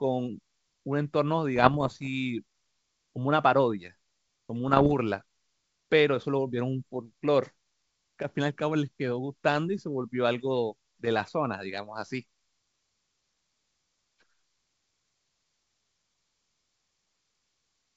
con un entorno, digamos así, como una parodia, como una burla, pero eso lo volvieron un folclore, que al fin y al cabo les quedó gustando y se volvió algo de la zona, digamos así.